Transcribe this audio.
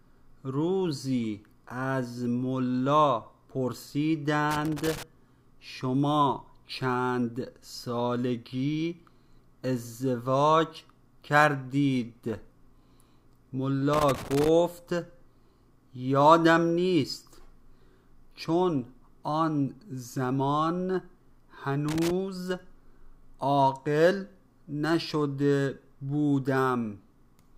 روزی از ملا پرسیدند شما چند سالگی ازدواج کردید ملا گفت یادم نیست چون آن زمان هنوز عاقل نشده بودم